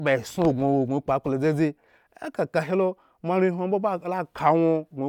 kpo akpla elzadzi eka kahe lo moarehwon ambo laka ŋwo gŋo